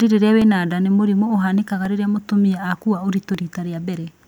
rĩrĩa wĩna nda nĩ mũrimũ ũhanĩkaga rĩrĩa mũtũmia akua ũritũ rita rĩa mbere.